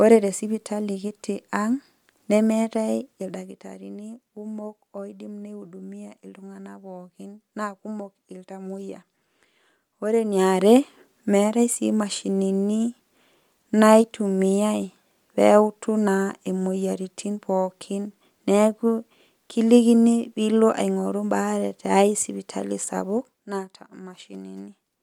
ore tesipitali kiti ang', nemeetae ildakitarini kumok oidim ni hudumia iltung'anak pookin, na kumok iltamoyia. Ore eniare, meetae si imashinini naitumiai peutu naa imoyiaritin pookin. Neeku, kilikini nilo aing'oru baare tai sipitali sapuk, naata mashinini.